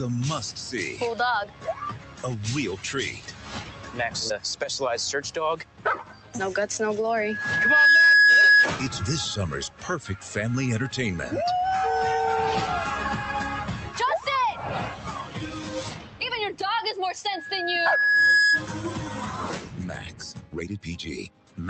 a must-see. Cool dog. A real treat. Max is a specialized search dog. No guts, no glory. Come on, Max! It's this summer's perfect family entertainment. Justin! Even your dog has more sense than you! Max, rated PG,